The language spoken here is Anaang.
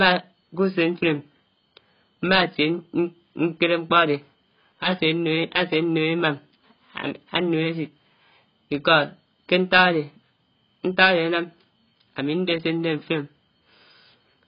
usén mfin em, mmá tié nkéré mkpó ádé ásé nném ásé nnem imaam, ámi, ámném ésit because ké nták àdi, ntàk ádé ánàm ámi ndé sé ndé mfin